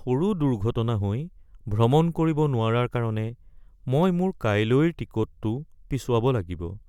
সৰু দুৰ্ঘটনা হৈ ভ্ৰমণ কৰিব নোৱাৰাৰ কাৰণে মই মোৰ কাইলৈৰ টিকটটো পিছুৱাব লাগিব।